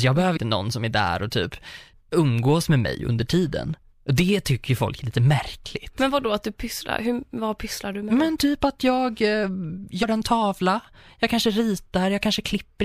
Jag behöver inte någon som är där och typ umgås med mig under tiden. Det tycker ju folk är lite märkligt. Men vad då att du pysslar? Hur, vad pysslar du med? Men typ att jag eh, gör en tavla, jag kanske ritar, jag kanske klipper